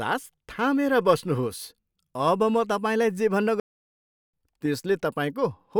सास थामेर बस्नुहोस्। अब म तपाईँलाई जे भन्न त्यसले तपाईँको